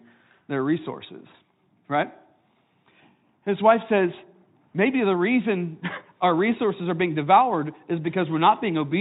their resources, right? His wife says, Maybe the reason our resources are being devoured is because we're not being